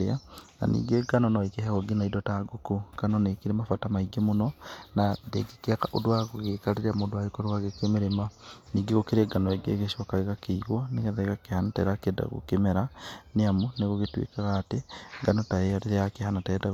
Na ningĩ ngano no ĩkĩheagwo nginya indo ta ngũkũ, kana nĩ kĩrĩ mabata maingĩ mũno, na ndĩngĩkĩaga ũndũ wagũgĩka rĩrĩa mũndũ akorwo agĩkĩmĩrĩma. Ningĩ gũkĩrĩ na ngano ĩngĩ ĩcokaga ĩkaigwo nĩgetha ikahana ta ĩrakĩeda gũkĩmera nĩamu nĩyo gũtuĩkaga atĩ ngano ta ĩyo rĩrĩa yakĩhana